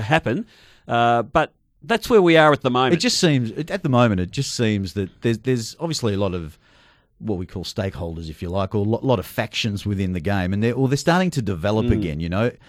happen. Uh, but that's where we are at the moment. It just seems at the moment it just seems that there's there's obviously a lot of what we call stakeholders, if you like, or a lot, lot of factions within the game, and they're or they're starting to develop mm. again. You know,